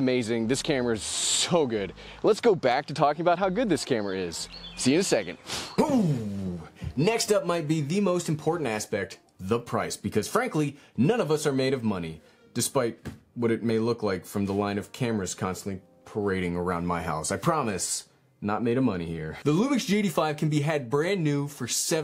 amazing. This camera is so good. Let's go back to talking about how good this camera is. See you in a second. Boom. Next up might be the most important aspect the price because frankly, none of us are made of money, despite what it may look like from the line of cameras constantly parading around my house. I promise, not made of money here. The Lumix G85 can be had brand new for